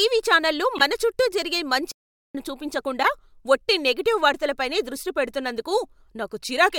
TV ఛానళ్లు మన చుట్టూ జరిగే మంచి చూపించకుండా ఒట్టి నెగెటివ్ వార్తలపైనే దృష్టి పెడుతున్నందుకు నాకు